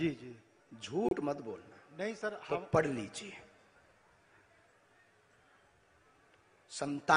जी जी झूठ मत बोलना नहीं सर तो हम पढ़ लीजिए संतान